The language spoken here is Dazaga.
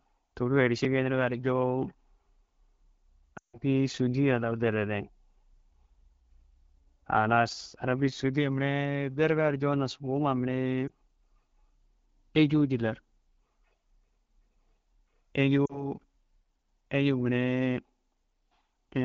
arabi sûdiye lau dereere halass arabi sûdiye mire deriga ru joona sûbouma mire êjuu laru êjuu mire